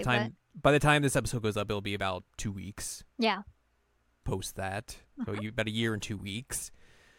the time, but... by the time this episode goes up, it'll be about two weeks. Yeah. Post that. So uh-huh. you, about a year and two weeks.